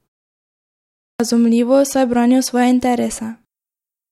razumljivo, saj branijo svoje interese.